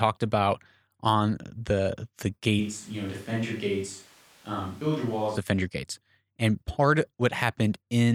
talked about on the the gates, you know, defend your gates, um, build your walls, defend your gates. And part of what happened in